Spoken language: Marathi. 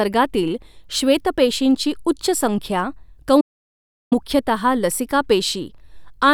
संसर्गातील श्वेतपेशींची उच्च संख्या मुख्यतः लसीकापेशी